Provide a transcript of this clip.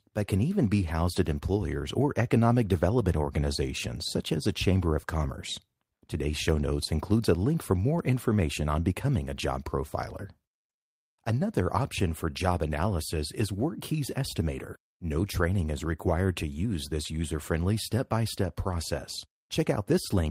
but can even be housed at employers or economic development organizations such as a chamber of commerce. Today's show notes includes a link for more information on becoming a job profiler. Another option for job analysis is WorkKeys Estimator. No training is required to use this user friendly step by step process. Check out this link